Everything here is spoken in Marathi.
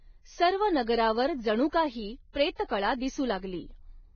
सर्व नगरावर जणु कांही प्रेतकळा दिसू लागली.